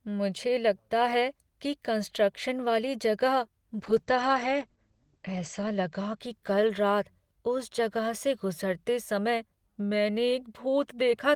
मुझे लगता है कि कंस्ट्रक्शन वाली जगह भुतहा है। ऐसा लगा कि कल रात उस जगह से गुजरते समय मैंने एक भूत देखा